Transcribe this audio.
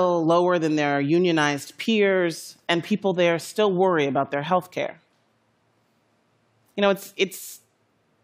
lower than their unionized peers, and people there still worry about their health care. You know, it's, it's